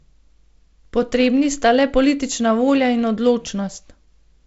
Potrebni sta le politična volja in odločnost.